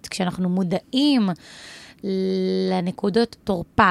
כשאנחנו מודעים... לנקודות תורפה